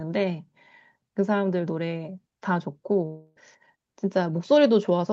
있는데 그 사람들 노래 다 좋고 진짜 목소리도 좋아서